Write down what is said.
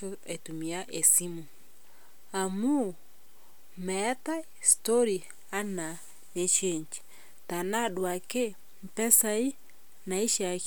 aitumia esimu amu meatai story ana ne change tanaa duake mpesai naishiakino